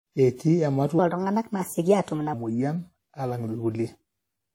etii ematua ooltung'anak naasioki aatum ina mweyian aalang irkulie